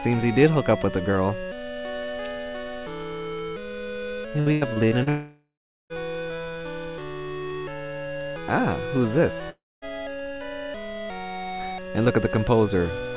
seems he did hook up with a girl. And we have Lynn and Ah, who's this? And look at the composer.